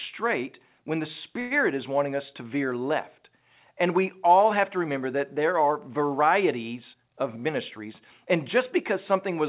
straight when the Spirit is wanting us to veer left. And we all have to remember that there are varieties of ministries. And just because something was